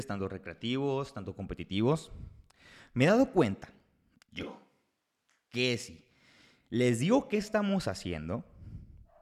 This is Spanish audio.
tanto recreativos, tanto competitivos, me he dado cuenta, yo, que si les digo qué estamos haciendo,